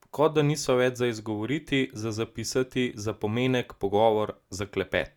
Kot da niso več za izgovoriti, za zapisati, za pomenek, pogovor, za klepet.